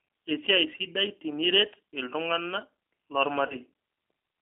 Esiai sidai tiniret ltung'ana lolmarei